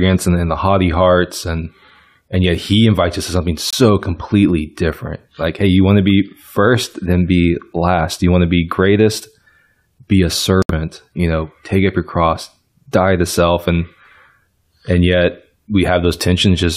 and, and the haughty hearts and and yet he invites us to something so completely different. Like, hey, you want to be first, then be last. You want to be greatest, be a servant, you know, take up your cross, die to self and and yet we have those tensions just